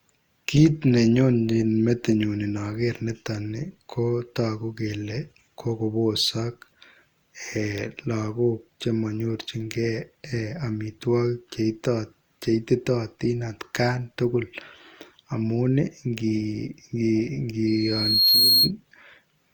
Kit nenyone metinyu inoker niton kotogu kele kokobosok lagok chemonyonjigee ee omitwogik cheititotin en atkan tugul , amun ii ingiyonchin